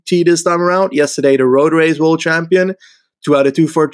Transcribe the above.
this time around. Yesterday, the road race world champion. Two out of two for